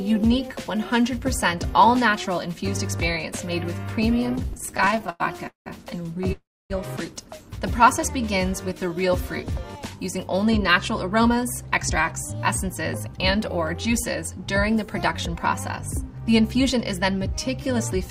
unique 100% all-natural infused experience made with premium SKYY vodka and real fruit. The process begins with the real fruit, using only natural aromas, extracts, essences, and or juices during the production process. The infusion is then meticulously